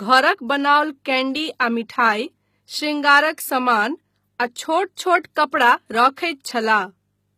घरक बनाओल कैन्डी आ मिठाइ, शृङ्गारक समान, आ छोट छोट कपड़ा रखैत छलाह।